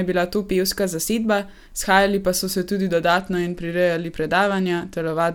je bila to pevska zasedba, shajali pa so se tudi dodatno in prirejali predavanja, telovadbo